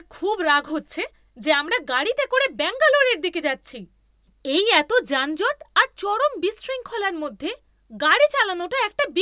খুব রাগ হচ্ছে যে আমরা গাড়িতে করে ব্যাঙ্গালোরের দিকে যাচ্ছি। এই এতো যানজট আর চরম বিশৃঙ্খলার মধ্যে গাড়ি চালানোটা একটা